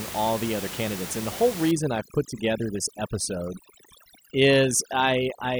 all the other candidates. And the whole reason I've put together this episode is I I